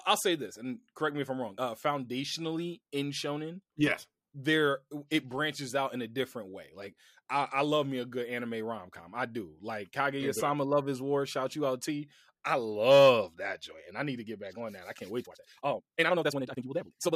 I'll say this, and correct me if I'm wrong. Uh, foundationally in shonen, yes, there it branches out in a different way. Like I, I love me a good anime rom com. I do. Like Kaguya-sama Love Is War, shout you out T. I love that joint. And I need to get back on that. I can't wait to watch that. Um and I don't know if that's one that I think you will dabble in. So, but